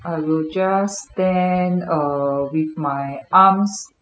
I will just stand err with my arms